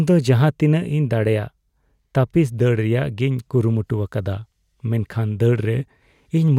ᱫᱚ ᱡᱟᱦᱟᱛᱤᱱᱟᱹᱜᱤᱧ ᱫᱟᱲᱮᱭᱟᱜ ᱛᱟᱹᱯᱤᱥ ᱫᱟᱹᱲ ᱨᱮᱭᱟᱜᱤᱧ ᱠᱩᱨᱩᱢᱩᱴᱩᱣᱟᱠᱟᱫᱟ ᱢᱮᱱᱠᱷᱟᱱ ᱫᱟᱹᱲ ᱨᱮ ᱤᱧ